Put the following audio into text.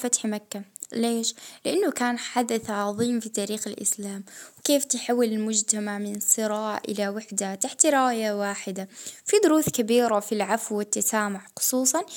فتح مكة هيك نحس فيه يعني حدث تاريخي عظيم وهادا